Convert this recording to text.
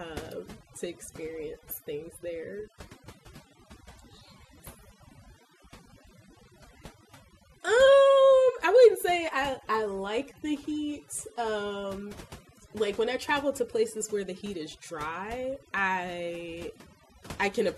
um, to experience things there. Um, I wouldn't say I I like the heat. Um, like when I travel to places where the heat is dry, I I can